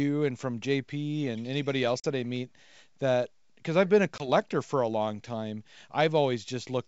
and from JP and anybody else that I meet that because I've been a collector for a long time, I've always just looked